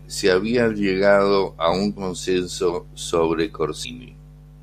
se había llegado a un consenso sobre Corsini.